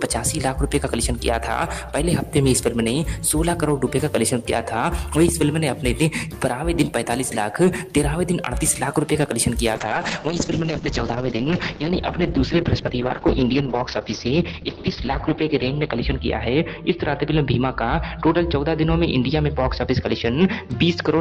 पचासी लाख रुपए का कलेक्शन किया था पहले हफ्ते में इस फिल्म ने सोलह करोड़ रुपए का कलेक्शन किया था वही इस फिल्म ने अपने लिए बारहवें दिन पैंतालीस लाख तेरहवें दिन अड़तीस लाख रुपये का कलेक्शन किया था वही इस फिल्म ने अपने चौदहवें दिन यानी अपने दूसरे बृहस्पतिवार को इंडियन बॉक्स ऑफिस से इकतीस लाख रुपये के रेंज में कलेक्शन किया है इस तरह से फिल्म भीमा का टोटल चौदह दिनों में इंडिया में बॉक्स ऑफिस कलेक्शन बीस करोड़